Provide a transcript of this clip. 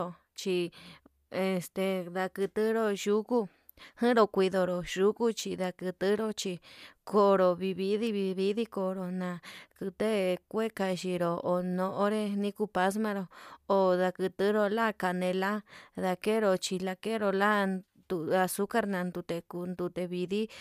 chí este daketenro yukuu, njero kuindaro yukuu chí ndaketero chi kodo ndivirí konro na kute, kue kaxhinró ono onre niko paxmaru ho naketero la canela ndakero chi lakero la nduu azucar nadute kundute vidii